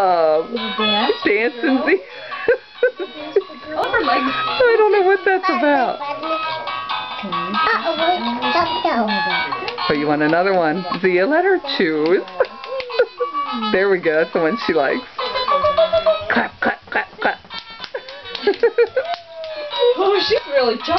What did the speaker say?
job. Dance Dancing. The... I don't know what that's about. Oh, you want another one? Xia, let her choose. there we go. That's the one she likes. Clap, clap, clap, clap. oh, she's really